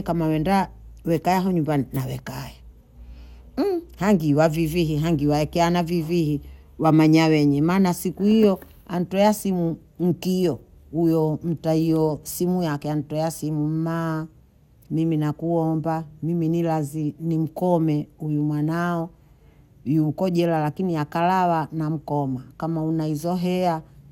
kama wenda wekaya aho nyumbani nawe kaye, hangi wa vivihi hangi waekeana vivihi, wamanya wenye maana siku hiyo antwea simu mkio huyo mtaio simu yake antwea simu, mma nakuomba, mimi ni radhi, ni mkome huyu mwanao yuko jela lakini akalawa namkoma kama una hizo heya